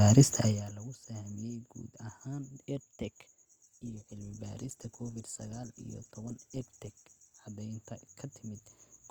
ayaa lagu sahamiyay guud ahaan EdTech iyo cilmi-baarista Covid sagaal iyo tobbaan EdTech Caddeynta ka timid